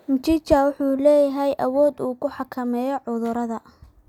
Mchicha wuxuu leeyahay awood uu ku xakameeyo cudurada.